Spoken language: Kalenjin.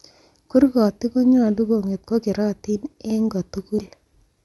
Kurgotik konyolu kong'et ko kerotin en kotuugul.